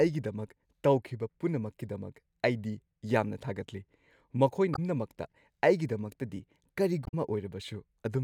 ꯑꯩꯒꯤꯗꯃꯛ ꯇꯧꯈꯤꯕ ꯄꯨꯝꯅꯃꯛꯀꯤꯗꯃꯛ ꯑꯩꯗꯤ ꯌꯥꯝꯅ ꯊꯥꯒꯠꯂꯤ꯫ ꯃꯈꯣꯏꯅ ꯄꯨꯝꯅꯃꯛꯇ ꯑꯩꯒꯤꯗꯃꯛꯇꯗꯤ ꯀꯔꯤꯒꯨꯝꯕ ꯑꯃ ꯑꯣꯏꯔꯕꯁꯨ ꯑꯗꯨꯝ